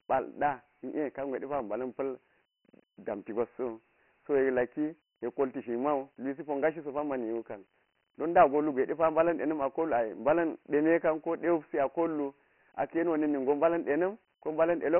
bal ɗa l'e kangwe depa ba̱ mbala̱n pa̱l damti gwas sowu so ye laki yek kolti zhin mawu lusi ponga shiso pammpa niwu kam don da go lugwe depa mbala̱n de na̱m ai mbala̱n dēmekan ko de wupsi a kollu ake yenwo na̱k ningo mbala̱n dena̱m ko mbala̱n delop